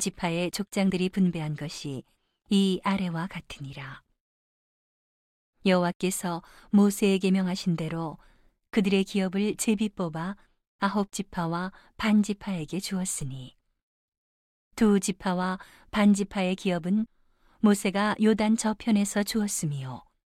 지파의 족장들이 분배한 것이 이 아래와 같으니라. 여호와께서 모세에게 명하신 대로 그들의 기업을 제비 뽑아 아홉 지파와 반 지파에게 주었으니 두 지파와 반 지파의 기업은 모세가 요단 저편에서 주었으며